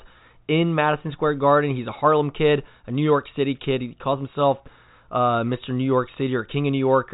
in Madison Square Garden. He's a Harlem kid, a New York City kid. He calls himself uh, Mr. New York City or King of New York,